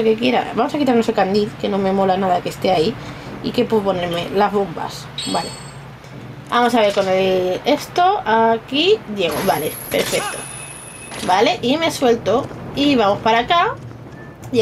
que quiera. Vamos a quitarnos el candil, que no me mola nada que esté ahí. Y que puedo ponerme las bombas. Vale. Vamos a ver con esto. Aquí llego. Vale, perfecto. Vale, y me suelto. Y vamos para acá. Y